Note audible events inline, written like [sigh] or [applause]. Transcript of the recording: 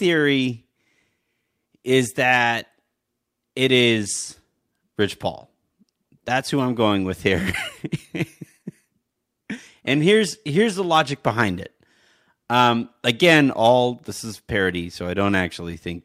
theory is that it is Rich Paul. That's who I'm going with here. [laughs] and here's here's the logic behind it. Um, again, all this is parody, so I don't actually think